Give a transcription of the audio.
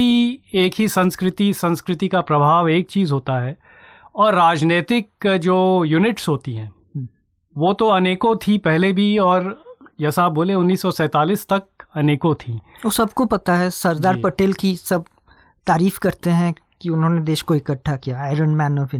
एक ही संस्कृति संस्कृति का प्रभाव एक चीज़ होता है और राजनीतिक जो यूनिट्स होती हैं वो तो अनेकों थी पहले भी और जैसा आप बोले 1947 तक अनेकों थी वो सबको पता है सरदार पटेल की सब तारीफ करते हैं कि उन्होंने देश को इकट्ठा किया आयरन मैन ऑफ